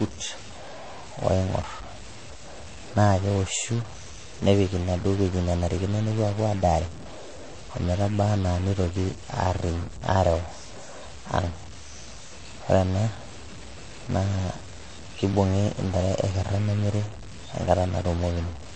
oing'orr naa kewoshu nepik inaduo wueji nenarikino nepuo apuo adaare ometaba ana neitoki arriny arew ang ore ena naa kibung'i intare ekerra nemiri enkata natumokini.